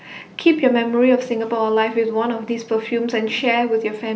keep your memory of Singapore alive with one of these perfumes and share with your family